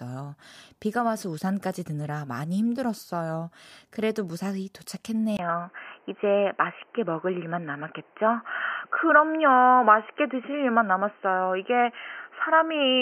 비가 와서 우산까지 드느라 많이 힘들었어요. 그래도 무사히 도착했네요. 이제 맛있게 먹을 일만 남았겠죠? 그럼요. 맛있게 드실 일만 남았어요. 이게 사람이